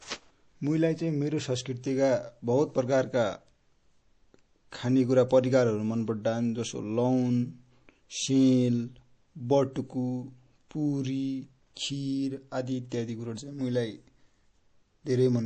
मुइलाइ चाइ मेरो सस्कृतिका बहुत प्रकार का खानेकुरा, परिकार हरु मन पड्डान । जसो लौन, सेल, बट्कु, पुरि, खिर, आदि इत्यादि कुरा चाइ मुइलाइ धेरै मन